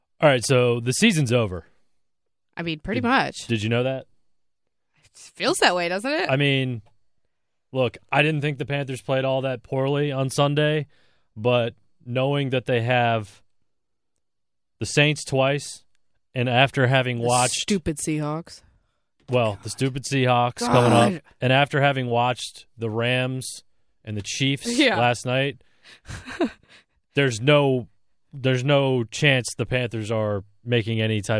All right, so the season's over. I mean, pretty did, much. Did you know that? It feels that way, doesn't it? I mean, look, I didn't think the Panthers played all that poorly on Sunday, but knowing that they have the Saints twice, and after having the watched stupid Seahawks, well, God. the stupid Seahawks God. coming up, and after having watched the Rams and the Chiefs yeah. last night, there's no there's no chance the Panthers are making any type